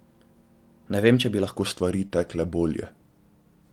Ne vem, če bi lahko stvari tekle bolje.